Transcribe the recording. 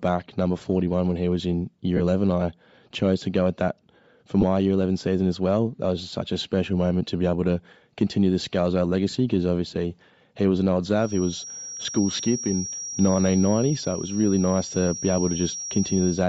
back, number 41, when he was in year 11. I chose to go at that for my year 11 season as well. That was such a special moment to be able to continue the Scalzo legacy because obviously he was an old Zav, he was school skip in 1990, so it was really nice to be able to just continue the Xavier